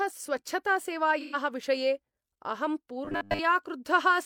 स्वच्छतासेवायाः विषये अहं पूर्णतया क्रुद्धः